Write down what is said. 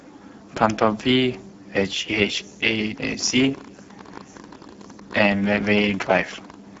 Katong V S G H A and E and Medway Drive